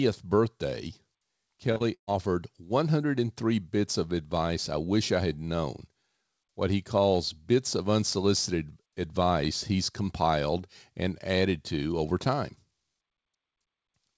birthday, Kelly offered 103 bits of advice I wish I had known, what he calls bits of unsolicited advice he's compiled and added to over time.